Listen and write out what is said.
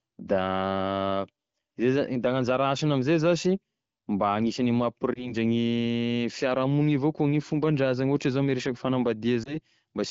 da izay zany, da gn'anzara asany amzay zashy mba agnisane mampirindra gne fiarahamogniny avao koa gne fombandrazany ohatry zao ame resaky fagnambadia zay mba